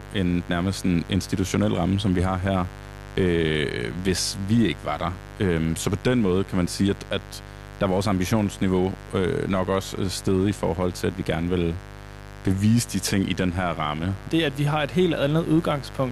en nærmest en institutionel ramme, som vi har her, øh, hvis vi ikke var der. Øh, så på den måde kan man sige, at, at der er vores ambitionsniveau øh, nok også øh, steget i forhold til, at vi gerne vil bevise de ting i den her ramme. Det, at vi har et helt andet udgangspunkt